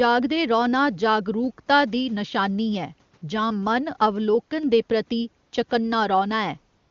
जागदे रौह्‌‌‌ना जागरूकता दी नशानी ऐ, जां मन अवलोकन दे प्रति चकन्ना रौह्‌‌‌ना ऐ।